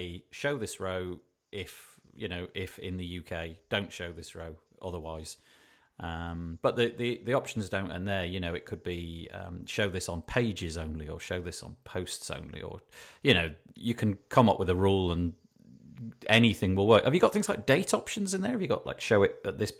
show this row if you know if in the UK. Don't show this row otherwise um, but the, the, the, options don't end there. You know, it could be um, show this on pages only, or show this on posts only, or you know, you can come up with a rule and anything will work. Have you got things like date options in there? Have you got like show it at this